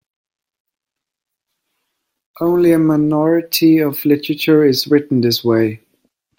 Only a minority of literature is written this way.